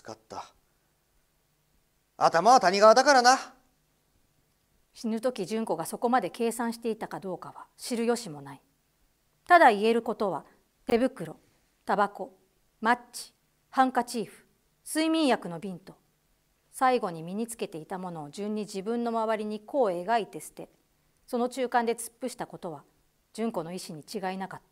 かった頭は谷川だからな死ぬ時純子がそこまで計算していたかどうかは知る由もないただ言えることは手袋タバコマッチハンカチーフ睡眠薬の瓶と最後に身につけていたものを順に自分の周りに弧を描いて捨てその中間で突っ伏したことは純子の意思に違いなかった。